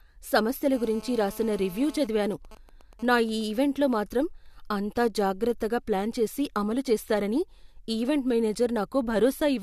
సమస్యల గురించి రాసిన రివ్యూ చదివాను. నా ఈవెంట్లో మాత్రం అంతా జాగ్రత్తగా ప్లాన్ చేసి అమలు చేస్తారని ఈవెంట్ మేనేజర్ నాకు భరోసా